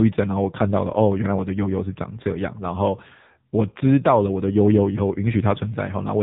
郁症，然后我看到了，哦，原来我的悠悠是长这样，然后我知道了我的悠悠以后，允许它存在以后，那我